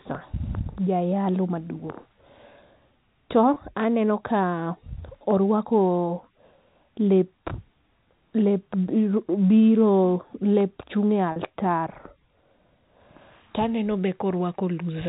Jayalo maduong'. To aneno ka orwako lep lep biro, lep chung' e altar. To aneno be ka orwako